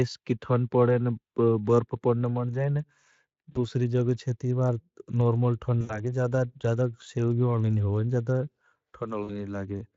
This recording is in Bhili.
पड़े न बर्फ पड़ न मन जाए न, दूसरी जग छे ती बार नूर्मल ठंड लगे, जदा, जदा सेलगी वालनी होगे न, जदा ठंड वालनी लगे।